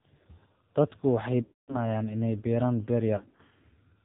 Dadku waxay baranayaan inay beeraan beer yar.